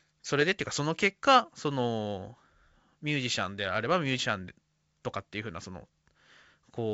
それでっていうかその結果、そのミュージシャンであればミュージシャンとかっていう風なその